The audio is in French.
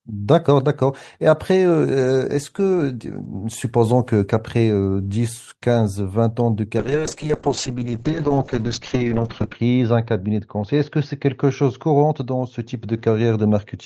D'accord, d'accord. Et après, euh, euh, est-ce que, d- supposons que qu'après euh, 10, 15, 20 ans de carrière, est-ce qu'il y a possibilité donc de se créer une entreprise, un cabinet de conseil? Est-ce que c'est quelque chose courante dans ce type de carrière de marketing?